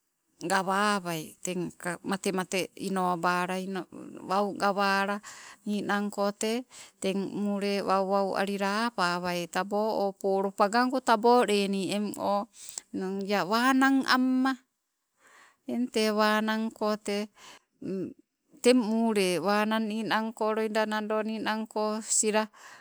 Gawawaii tangka, mate mate innobala ino, wau gawala, ninangko tee, teng mule wau wau alilaa appawaii taboo o, polo pagago taboo leni, eng o ia wannang amma. Eng tee, wanangko tee, teng mule wananang ninangko loida nado ninangko sila,